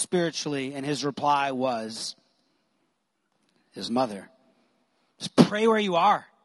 spiritually? And his reply was, His mother. Just pray where you are.